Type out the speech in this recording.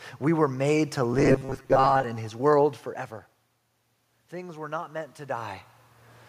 We were made to live with God and his world forever. Things were not meant to die.